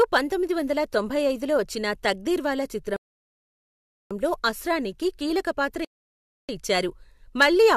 పంతొమ్మిది వందల తొంభై ఐదులో వచ్చిన తక్దీర్వాలా చిత్రంలో అస్రానీకి కీలక పాత్ర ఇచ్చారు, మళ్ళి